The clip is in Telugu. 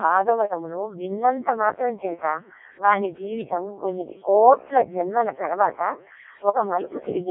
భాగవతమును విన్నంత మాత్రం చేత వాని జీవితం కొన్ని కోట్ల జన్మల తర్వాత ఒక మలుపు తిరిగింది